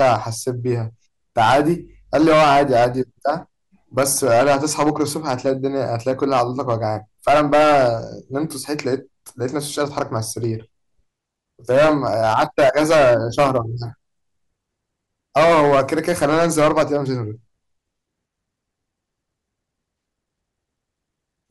حسيت بيها ده عادي قال لي اه عادي عادي بتاع بس انا هتصحى بكره الصبح هتلاقي الدنيا هتلاقي كل عضلاتك وجعان فعلا بقى نمت وصحيت لقيت لقيت نفسي مش قادر اتحرك مع السرير تقريبا قعدت اجازه شهر ولا حاجة. اه هو كده كده خلاني انزل اربع ايام جنرال